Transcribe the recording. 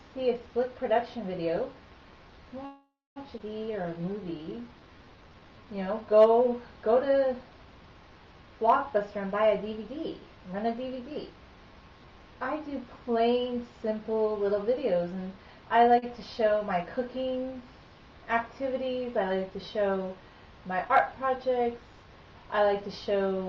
see a slick production video, watch a DVD or a movie. You know, go go to Blockbuster and buy a DVD, rent a DVD. I do plain, simple little videos, and I like to show my cooking, activities. I like to show my art projects. I like to show